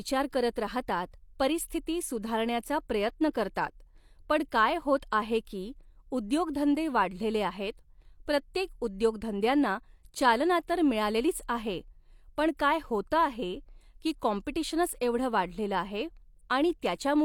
विचार करत राहतात परिस्थिती सुधारण्याचा प्रयत्न करतात पण काय होत आहे की उद्योगधंदे वाढलेले आहेत प्रत्येक उद्योगधंद्यांना चालना तर मिळालेलीच आहे पण काय होतं आहे की कॉम्पिटिशनच एवढं वाढलेलं आहे आणि त्याच्यामुळे